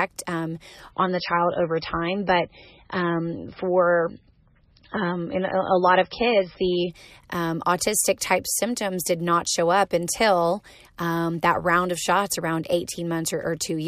um, on the child over time but um, for um, in a, a, lot of kids, the um, autistic type symptoms did not show up until um, that round of shots around 18 months or, or two